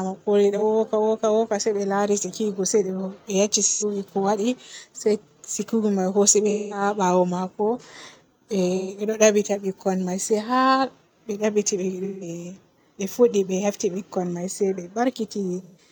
maama koli ɗo wooka wooka, wooka se be laari sikigu, se be yecci sikigu ko waaɗi se sikigu o may hoosi be ɓaawo maako be ye beɗo dabbita bikkon man se har be dabbiti be fuɗɗi be hefti bikkon may se be barkiti